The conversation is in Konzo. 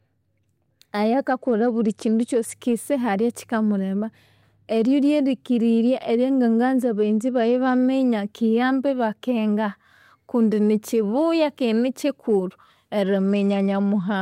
iyikakolha obuli kyindu kyosi kandi sihali ekyikamulema. Eryo ryerikirirya eryanganganza baghenzi bayi ibaminya keghe ambi ibakenga kundi nikyibuya keghe nikyikulhu eriminya nyamuhanga